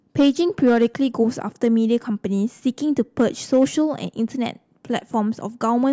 Beijing periodically goes after media companies seeking to purge social and internet platforms of government